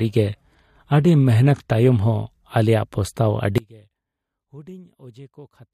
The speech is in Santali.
ᱥᱟᱹᱨᱤᱜᱮ ᱟᱹᱰᱤ ᱢᱤᱱᱦᱟᱹᱛ ᱛᱟᱭᱚᱢ ᱦᱚᱸ ᱟᱞᱮᱭᱟᱜ ᱯᱨᱚᱥᱛᱟᱵ ᱟᱹᱰᱤᱜᱮ ᱠᱷᱟᱹᱛᱤᱨ